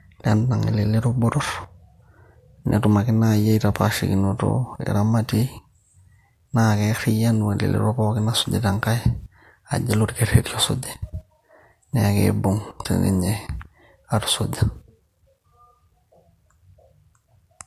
lend'angae lelero botorr netum ake naaji aitapashikinoto iramatiei naa kearriyianu elelero pookin nasujita enkae ajo ele olkerreti osuji naa keibung sininye atusuja.